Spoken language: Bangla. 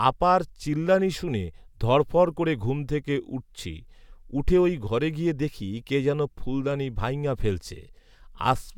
আপার চিল্লানি শুনে ধড়ফড় করে ঘুম থেকে উঠছি৷ উঠে ঐঘরে গিয়ে দেখি কে যেন ফুলদানি ভাইঙ্গা ফেলছে৷ আসলাম